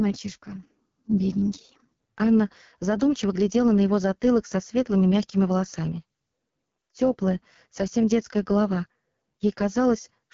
мальчишка. Бедненький. Анна задумчиво глядела на его затылок со светлыми мягкими волосами. Теплая, совсем детская голова. Ей казалось,